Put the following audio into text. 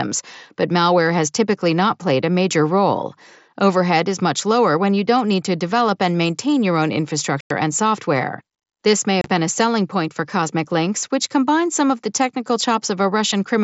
but malware has typically not played a major role. Overhead is much lower when you don't need to develop and maintain your own infrastructure and software. This may have been a selling point for Cosmic Lynx, which combined some of the technical chops of a Russian criminal